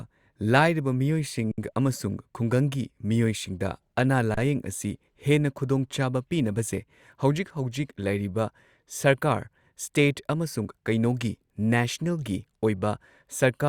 ꯂꯥꯏꯔꯕ ꯃꯤꯑꯣꯏꯁꯤꯡ ꯑꯃꯁꯨꯡ ꯈꯨꯡꯒꯪꯒꯤ ꯃꯤꯑꯣꯏꯁꯤꯡꯗ ꯑꯅꯥ ꯂꯥꯌꯦꯡ ꯑꯁꯤ ꯍꯦꯟꯅ ꯈꯨꯗꯣꯡꯆꯥꯕ ꯄꯤꯅꯕꯁꯦ ꯍꯧꯖꯤꯛ ꯍꯧꯖꯤꯛ ꯂꯩꯔꯤꯕ ꯁꯔꯀꯥꯔ ꯁ꯭ꯇꯦꯠ ꯑꯃꯁꯨꯡ ꯀꯩꯅꯣꯒꯤ ꯅꯦꯁꯅꯦꯜꯒꯤ ꯑꯣꯏꯕ ꯁꯔꯀꯥꯔ